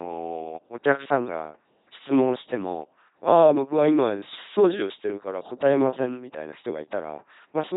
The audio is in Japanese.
のお客さんが質問しても「ああ僕は今掃除をしてるから答えません」みたいな人がいたら、まあ、そ